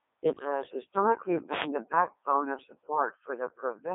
It has historically been the backbone of support for the provincial